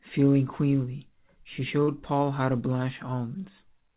feeling queenly, she showed Paul how to blanch almonds.